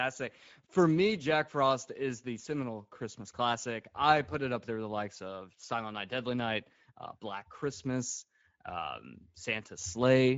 For me, Jack Frost is the seminal Christmas classic. I put it up there with the likes of Silent Night, Deadly Night, uh, Black Christmas, um, Santa's Slay,